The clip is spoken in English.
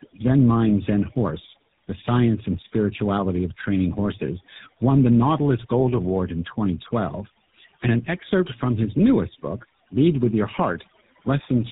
Zen Mind, Zen Horse, the Science and Spirituality of Training Horses, won the Nautilus Gold Award in 2012, and an excerpt from his newest book, Lead with Your Heart Lessons